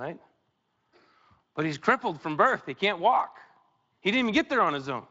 right? But he's crippled from birth. He can't walk. He didn't even get there on his own.